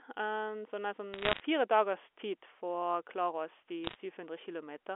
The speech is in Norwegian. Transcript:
Sånn er sånn, vi har fire dagers tid for å klare oss de syv hundre kilometer.